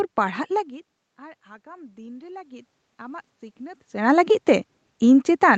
ᱯᱟᱲᱦᱟᱜ ᱞᱟᱹᱜᱤᱫ ᱟᱨ ᱟᱜᱟᱢ ᱫᱤᱱᱨᱮ ᱞᱟᱹᱜᱤᱫ ᱟᱢᱟᱜ ᱥᱤᱠᱷᱱᱟᱹᱛ ᱥᱮᱲᱟ ᱞᱟᱹᱜᱤᱫᱛᱮ ᱤᱧ ᱪᱮᱛᱟᱱ